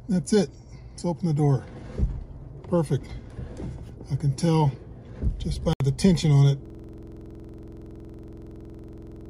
That's it. Let's open the door. Perfect. I can tell just by the tension on it